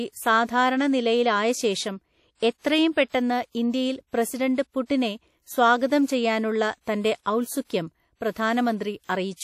സാധാരണ നിലയിലായശേഷം, എത്രയും പെട്ടെന്ന്ഇന്ത്യയില്‍ പ്രസിഡന്റ് പുടിനെ സ്വാഗതം ചെയ്യാനുള്ള തന്റെ ഔത്സുക്യം പ്രധാനമന്ത്രി അറിയിച്ചു.